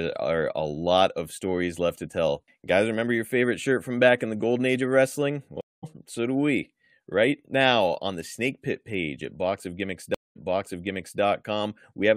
are a lot of stories left to tell. Guys, remember your favorite shirt from back in the golden age of wrestling? Well, so do we. Right now on the Snake Pit page at boxofgimmicks.com, we have